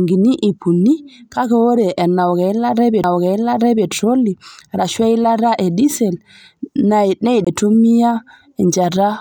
iip unii kake oree anaok eilata e petiroli aarashu eilate e disel naidim aitumia enjaata